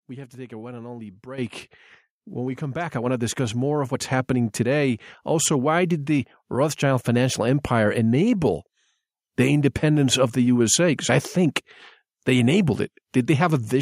we have to take a one and only break. When we come back, I want to discuss more of what's happening today. Also, why did the Rothschild financial empire enable the independence of the USA? Because I think they enabled it. Did they have a